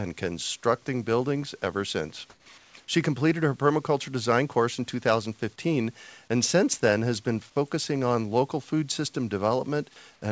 and constructing buildings ever since. She completed her permaculture design course in 2015 and since then has been focusing on local food system development